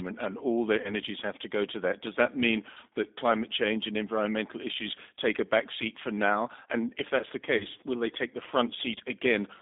moment, and all their energies have to go to that. Does that mean that climate change and environmental issues take a back seat for now? And if that's the case, will they take the front seat again